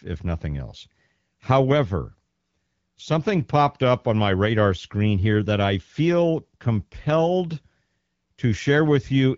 if nothing else. However, something popped up on my radar screen here that I feel compelled to share with you